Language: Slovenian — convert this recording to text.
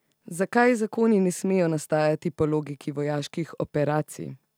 Zakaj zakoni ne smejo nastajati po logiki vojaških operacij?